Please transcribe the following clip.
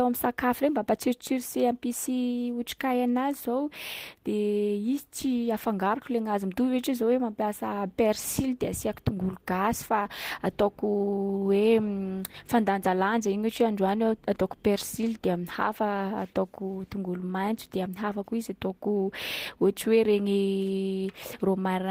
amin’ny sakafo hoe mba hampatsirotsiro sakafo sy hampisy otrikay anazy zao, de izy tsy afangaroko le gnazy mitovy ohatry hoe zao mampiasa persily de asiàko tongolo gasy, fa ataoko hoe fandanjalanja iny ohatry hoe androany aho, ataoko persily, de am'hafa ataoko tongolo maitso, de am'hafa koa izy ataoko ohatry hoe regny romarin